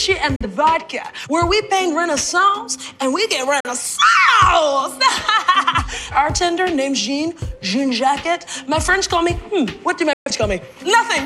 and Vodka, where we paint Renaissance and we get renai-sauced! Our tender named Jean, Jean Jacket. My friends call me, hmm, what do my friends call me? Nothing,